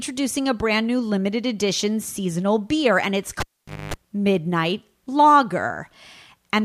introducing a brand new limited edition seasonal beer, and it's Midnight Lager. And